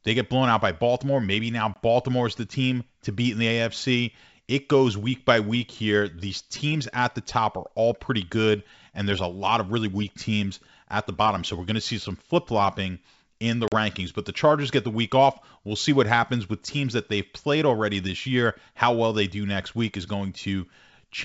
They get blown out by Baltimore. Maybe now Baltimore is the team to beat in the AFC. It goes week by week here. These teams at the top are all pretty good, and there's a lot of really weak teams at the bottom. So we're going to see some flip flopping in the rankings. But the Chargers get the week off. We'll see what happens with teams that they've played already this year. How well they do next week is going to